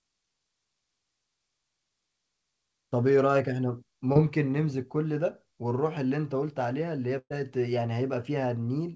طب ايه رأيك احنا ممكن نمسك كل ده ونروح اللي انت قلت عليها اللي هي بتاعت يعني هيبقى فيها النيل